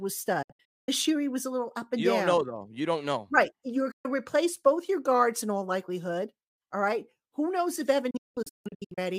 a stud. This year he was a little up and you down. You don't know though. You don't know. Right. You're to replace both your guards in all likelihood. All right. Who knows if Evan Neal is going to be ready?